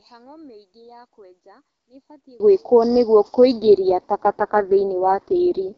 mĩhang'o mĩingĩ ya kwenja nĩbatie gwĩkwo nĩguo kũingĩria takataka thĩinĩ wa tĩri